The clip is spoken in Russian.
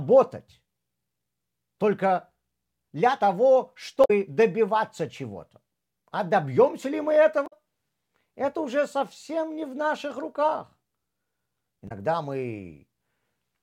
работать, только для того, чтобы добиваться чего-то. А добьемся ли мы этого? Это уже совсем не в наших руках. Иногда мы